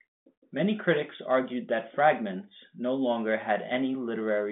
Many critics argued that "Fragments" no longer had any literary